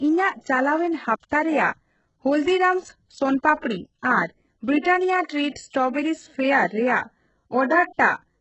ᱤᱧᱟᱜ ᱪᱟᱞᱟᱣᱮᱱ ᱦᱟᱯᱛᱟ ᱨᱮᱭᱟᱜ ᱦᱚᱞᱫᱤᱨᱟᱢᱥ ᱥᱳᱱᱟ ᱯᱟᱯᱫᱤ ᱟᱨ ᱵᱨᱤᱴᱟᱱᱤᱭᱟ ᱴᱨᱤᱴ ᱥᱴᱨᱚᱵᱮᱨᱤ ᱣᱭᱮᱯᱷᱟᱨ ᱨᱮᱭᱟᱜ ᱚᱨᱰᱟᱨᱴᱟᱜ